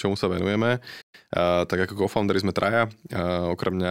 čomu sa venujeme. Tak ako co sme traja, okrem mňa